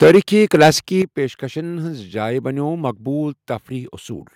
تٲریٖخی كلاسیكی پیشکَشن ہٕنٛز جایہ بَنیوو مقبوُل تفریح اصوٗل۔